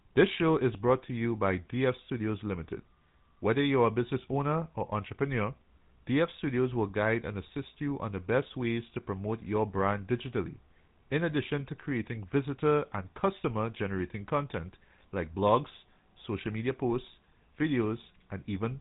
This show is brought to you by DF Studios Limited. Whether you're a business owner or entrepreneur, DF Studios will guide and assist you on the best ways to promote your brand digitally, in addition to creating visitor and customer generating content like blogs, social media posts, videos, and even